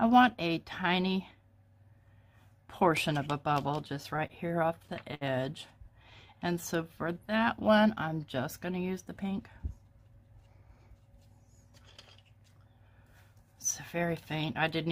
I want a tiny portion of a bubble just right here off the edge. And so for that one, I'm just going to use the pink. It's very faint. I didn't